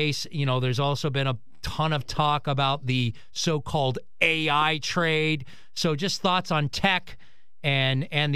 You know, there's also been a ton of talk about the so-called AI trade. So just thoughts on tech and and